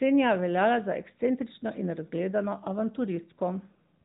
Ksenija je veljala za ekscentrično in razgledano avanturistko.